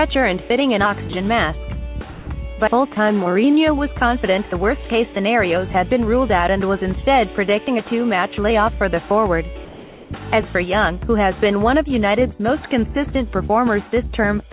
stretcher and fitting an oxygen mask. But full-time Mourinho was confident the worst-case scenarios had been ruled out and was instead predicting a two-match layoff for the forward. As for Young, who has been one of United's most consistent performers this term,